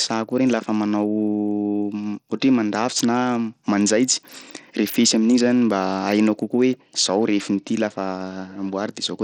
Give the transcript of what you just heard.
koa regny lafa manao ohatry hoe mandrafitsy na manjaitsy, refesy amin'igny zany mba hainao kokoa hoe zao refin'ity lafa hamboary de zao koa